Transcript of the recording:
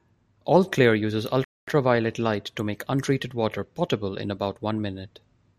All Clear uses ultraviolet light to make untreated water potable in about one minute.